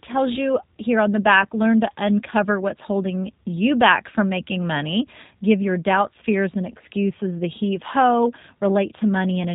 tells you here on the back learn to uncover what's holding you back from making money give your doubts fears and excuses the heave ho relate to money in a